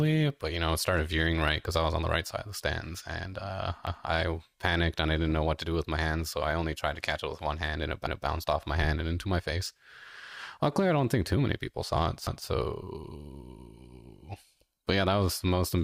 believe. But you know, it started veering right because I was on the right side of the stands, and uh, I panicked and I didn't know what to do with my hands, so I only tried to catch it with one hand, and it bounced off my hand and into my face. Luckily, I don't think too many people saw it. So, but yeah, that was the most